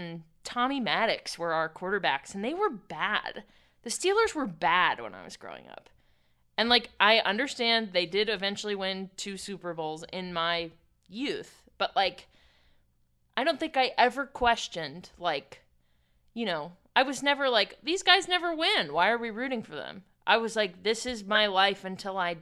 and Tommy Maddox were our quarterbacks and they were bad. The Steelers were bad when I was growing up. And like I understand they did eventually win two Super Bowls in my youth, but like I don't think I ever questioned like you know, I was never like these guys never win. Why are we rooting for them? I was like this is my life until I